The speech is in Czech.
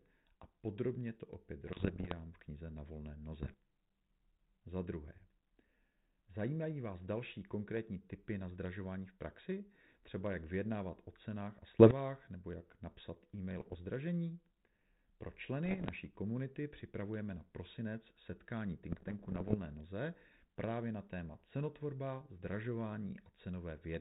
a podrobně to opět rozebírám v knize na volné noze. Za druhé, Zajímají vás další konkrétní typy na zdražování v praxi, třeba jak vyjednávat o cenách a slevách nebo jak napsat e-mail o zdražení? Pro členy naší komunity připravujeme na prosinec setkání think tanku na volné noze právě na téma cenotvorba, zdražování a cenové